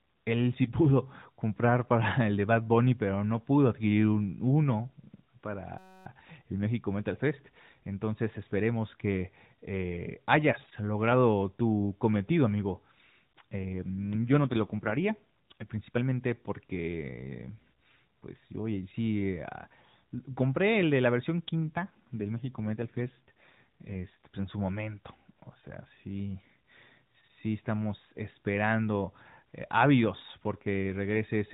él sí pudo comprar para el de Bad Bunny, pero no pudo adquirir uno para el México Metal Fest. Entonces esperemos que eh, hayas logrado tu cometido, amigo. Eh, yo no te lo compraría, eh, principalmente porque, pues yo sí, compré el de la versión quinta del México Metal Fest este, pues, en su momento. O sea, sí. Si estamos esperando eh, ávidos porque regrese